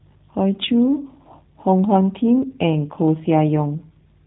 Hoey Choo Wong Hung Khim and Koeh Sia Yong